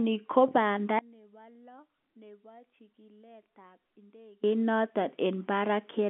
ko banda nebo lo nebo chikilet tab idegeit noton eng barak